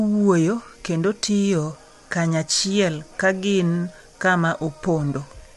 wuoyo kendo tiyo kanyachiel ka gin kama opondo